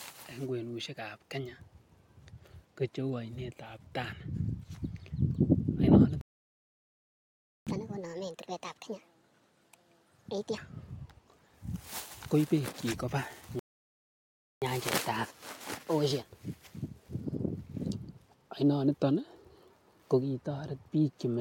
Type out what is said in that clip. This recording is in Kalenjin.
en kwenushek ab Kenya kocheu oinet ab Tana, oinonito konomen tulwet ab Kenaya k kitya koib beekyik koba nyanjet ab Indian Ocean oinoniton ko kitoret biiik che